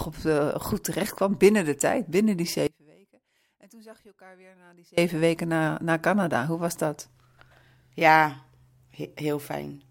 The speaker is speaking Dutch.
op, goed terecht kwam binnen de tijd, binnen die zeven zeven weken naar, naar Canada. Hoe was dat? Ja, heel fijn.